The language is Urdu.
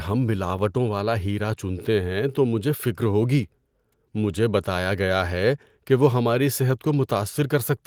ہم ملاوٹوں والا ہیرا چنتے ہیں تو مجھے فکر ہوگی۔ مجھے بتایا گیا ہے کہ وہ ہماری صحت کو متاثر کر سکتے